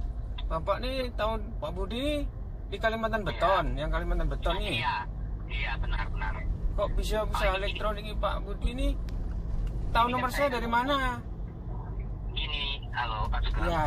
Bapak nih tahun Pak Budi di Kalimantan iya. Beton, ya. yang Kalimantan Beton ya, nih. Iya. Iya, benar benar. Kok bisa bisa oh, elektronik ini, Pak Budi nih? Tahu ini nomor kan saya dari mana? Gini, halo Pak Sugeng. Iya,